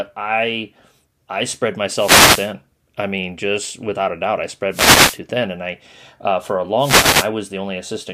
I I spread myself too thin I mean just without a doubt I spread myself too thin and I uh, for a long time I was the only assistant